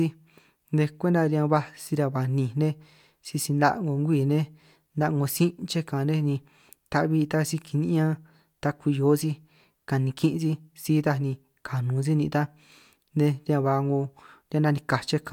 si nej kwenta riñan ba si riñan ba ninj nej, sisi 'na' 'ngo ngwii nej 'na' 'ngo sin' chej kaanj nej ni ta'bbi ta sij kini'ñan ta kuhio sij kanikin sij, si itaj ni kanun sij nin' ta nej riñan ba 'ngo riñan nanikaj chej